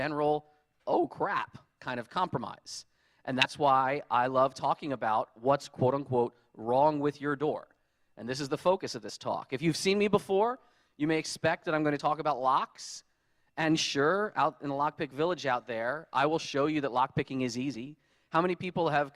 general, oh crap, kind of compromise. And that's why I love talking about what's quote unquote wrong with your door. And this is the focus of this talk. If you've seen me before, you may expect that I'm going to talk about locks. And sure, out in the lockpick village out there, I will show you that lockpicking is easy. How many people have